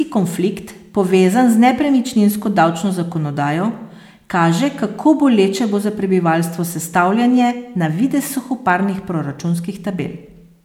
konflikt, povezan z nepremičninsko davčno zakonodajo, kaže, kako boleče bo za prebivalstvo sestavljanje na videz suhoparnih proračunskih tabel.